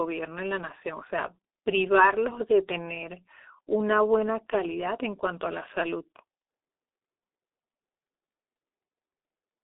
gobierno en la nación, o sea, privarlos de tener una buena calidad en cuanto a la salud.